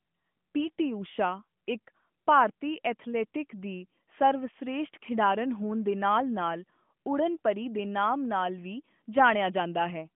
ਪੀ T Usha ਇੱਕ ਭਾਰਤੀ athletic ਦੀ ਸਰਵਸ੍ਰੇਸ਼ਟ ਖਿਡਾਰਨ ਹੋਣ ਦੇ ਨਾਲ ਨਾਲ ਉੱਡਣ ਪਰੀ ਦੇ ਨਾਮ ਨਾਲ ਵੀ ਜਾਣਿਆ ਜਾਂਦਾ ਹੈ